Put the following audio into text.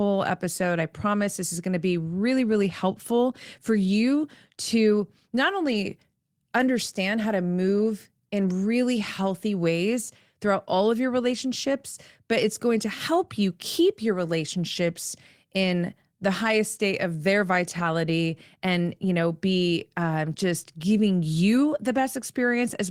whole episode. I promise this is going to be really, really helpful for you to not only understand how to move in really healthy ways throughout all of your relationships, but it's going to help you keep your relationships in the highest state of their vitality and you know be um, just giving you the best experience as